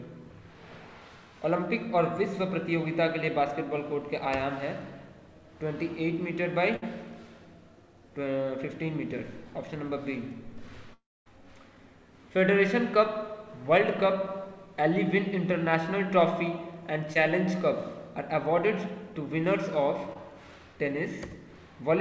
Olympic और विश्व प्रतियोगिता के लिए बास्केटबॉल कोर्ट के आयाम है 28 metre by fifteen metre option number B federation cup world cup एलिविन international trophy and challenge cup are awarded to winners of tennis